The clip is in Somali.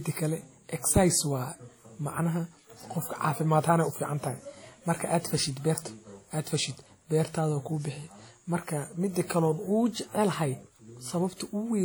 kale exercise waa macnaha qofka caafimaad ha ahan u ficantahay. Marka aad fashid beerto, aad fashid beertaa doon kuu bixi. Markaa midde kaloon uu jeclahay sababta uu weyn